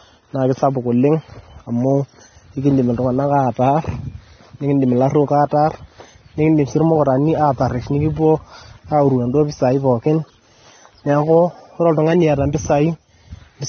naa esapuk oleng amu ikiindim ltunganak ataarr, nikindim laruok ataarr, nikiindim si lmukarani aataresh nikipo aoru empisai, neaku ore oltungani eata mpisaii